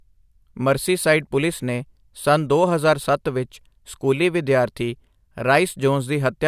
Merseyside police ਨੇ ਸੰਨ ਦੋ ਹਜ਼ਾਰ ਸੱਤ ਵਿੱਚ ਸਕੂਲੀ ਵਿਦਿਆਰਥੀ ਰਾਈਸ ਜੋਨਸ ਦੀ ਹੱਤਿਆ